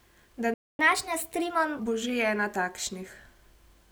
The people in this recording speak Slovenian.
Današnja s Trimom bo že ena takšnih.